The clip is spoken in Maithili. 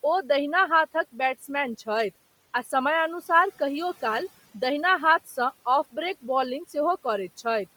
ओ दाहिना हाथक बैट्समैन छथि आ समयानुसार कहियो काल दहिना हाथसँ ऑफ़ब्रेक बॉलिंग सेहो करैत छथि।